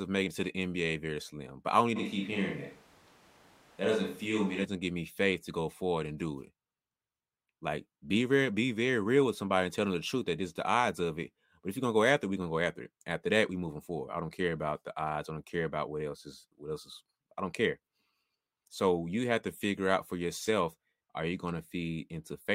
of making it to the NBA very slim, but I don't need to keep hearing that. That doesn't fuel me. That doesn't give me faith to go forward and do it. Like be very, be very real with somebody and tell them the truth that this is the odds of it. But if you're gonna go after, it, we're gonna go after it. After that, we moving forward. I don't care about the odds. I don't care about what else is what else is. I don't care. So you have to figure out for yourself: Are you gonna feed into faith?